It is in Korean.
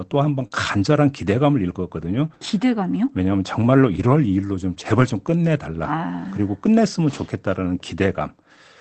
또 한 번 간절한 기대감을 읽었거든요. 기대감이요? 왜냐하면 정말로 1월 2일로 좀 제발 좀 끝내달라. 아. 그리고 끝냈으면 좋겠다라는 기대감.